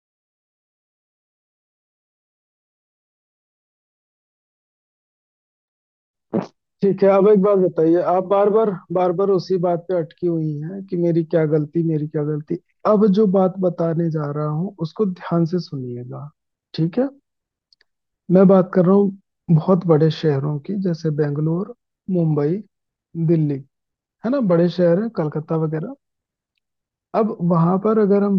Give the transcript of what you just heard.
ठीक है अब एक बात बताइए आप बार बार बार बार उसी बात पे अटकी हुई हैं कि मेरी क्या गलती मेरी क्या गलती अब जो बात बताने जा रहा हूँ उसको ध्यान से सुनिएगा ठीक है मैं बात कर रहा हूँ बहुत बड़े शहरों की जैसे बेंगलोर मुंबई दिल्ली है ना बड़े शहर हैं कलकत्ता वगैरह अब वहां पर अगर हम